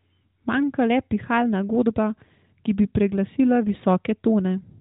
Manjka le pihalna godba, ki bi preglasila visoke tone.